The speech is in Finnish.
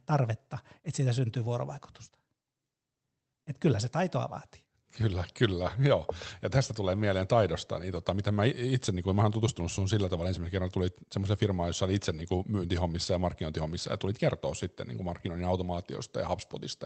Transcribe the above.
tarvetta, että siitä syntyy vuorovaikutusta. Että kyllä se taitoa vaatii. Kyllä, kyllä, joo. Ja tästä tulee mieleen taidosta, niin tota, mitä mä itse, niin kuin, mä oon tutustunut sun sillä tavalla ensimmäisen kerran, tuli, semmoisen firmaan, jossa oli itse niin kuin myyntihommissa ja markkinointihommissa, ja tulit kertoa sitten niin kuin markkinoinnin automaatiosta ja HubSpotista